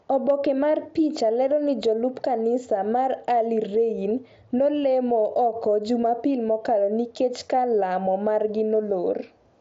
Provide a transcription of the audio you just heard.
oboke mar picha lero ni jolup kanisa mar Early rain nolemo oko jumapil mokalo nikech kar lamo margi nolor.